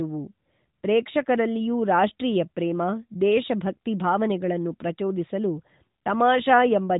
ಪ್ರೇಕ್ಷಕರಲ್ಲಿಯೂ ರಾಷ್ಟ್ರೀಯ, ಪ್ರೇಮ ದೇಶಭಕ್ತಿ ಭಾವನೆಗಳನ್ನು ಪ್ರಚೋದಿಸಲು ತಮಾಷಾ ಎಂಬ